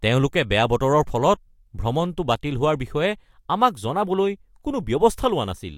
তেওঁলোকে বেয়া বতৰৰ ফলত ভ্ৰমণটো বাতিল হোৱাৰ বিষয়ে আমাক জনাবলৈ কোনো ব্যৱস্থা লোৱা নাছিল।